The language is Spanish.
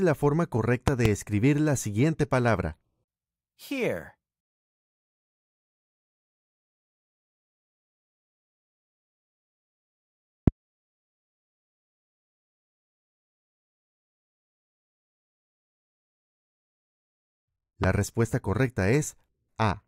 la forma correcta de escribir la siguiente palabra? Here. La respuesta correcta es A.